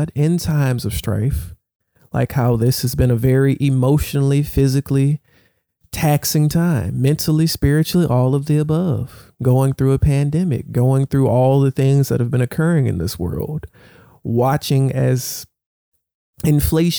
in times of strife, like how this has been a very emotionally, physically taxing time, mentally, spiritually, all of the above, going through a pandemic, going through all the things that have been occurring in this world, watching as inflation